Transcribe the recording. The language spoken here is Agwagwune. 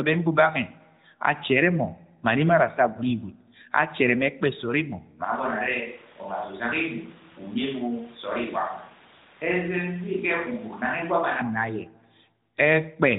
nwẹbẹ gwud nbo bẹ gange, achẹrẹ mọ ma nẹ emo ara assẹ agwuro igwɨd, achẹrẹ ẹkpa ẹ sọọd emo ma agọnọ arẹ yẹnẹ Obazi usaga emo unọng unyi emo sọọd igwama. Ẹzẹn ga ẹgwugwu nana ẹgwama na ayẹ. Ẹkpẹ